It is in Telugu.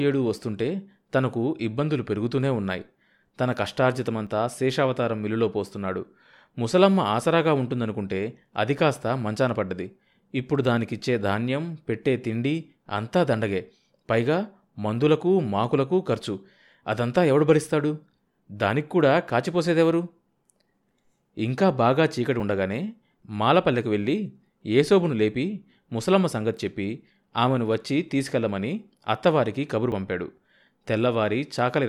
ఏడు వస్తుంటే తనకు ఇబ్బందులు పెరుగుతూనే ఉన్నాయి తన కష్టార్జితమంతా శేషావతారం మిల్లులో పోస్తున్నాడు ముసలమ్మ ఆసరాగా ఉంటుందనుకుంటే అది కాస్త మంచాన పడ్డది ఇప్పుడు దానికిచ్చే ధాన్యం పెట్టే తిండి అంతా దండగే పైగా మందులకు మాకులకు ఖర్చు అదంతా ఎవడు భరిస్తాడు దానికి కూడా కాచిపోసేదెవరు ఇంకా బాగా చీకటి ఉండగానే మాలపల్లెకు వెళ్ళి ఏసోబును లేపి ముసలమ్మ సంగతి చెప్పి ఆమెను వచ్చి తీసుకెళ్లమని అత్తవారికి కబురు పంపాడు తెల్లవారి చాకలి